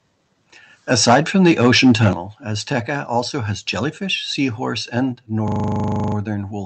Aside from the Ocean Tunnel, Azteca also has jellyfish, seahorse and northern